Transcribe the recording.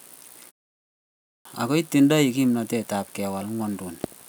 ago itindoi kimnotetab kewal ng'wonduni.